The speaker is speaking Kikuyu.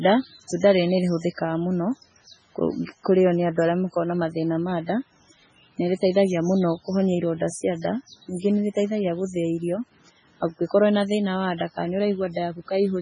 itunda rĩrĩ nĩ rĩhũthĩkaga mũno kũrĩo nĩ andũ arĩa makoragwo na mathĩna ma nda, nĩrĩteithagia mũno kũhonia ironda cia nda, ningĩ nĩ rĩteithagia gũthĩa irio, ũngĩkorwo wĩna thĩna wa nda kana nĩũraigua nda yaku ta